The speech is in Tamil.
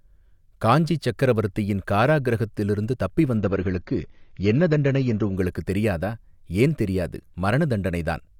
காஞ்சி சக்கரவர்த்தியின் காராகிருஹத்திலிருந்து தப்பி வந்தவர்களுக்கு என்ன தண்டனை என்று உங்களுக்குத் தெரியாதா ஏன் தெரியாது மரண தண்டனைதான்.